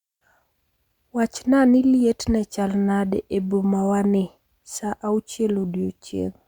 Wachnaa ni liet ne chal nade ebomawani sa auchiel odiechieng'